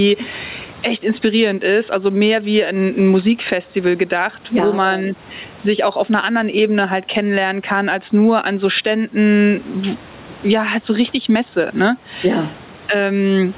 die echt inspirierend ist. Also mehr wie ein, ein Musikfestival gedacht, ja. wo man sich auch auf einer anderen Ebene halt kennenlernen kann, als nur an so Ständen, ja, halt so richtig Messe, ne? Ja. Ähm,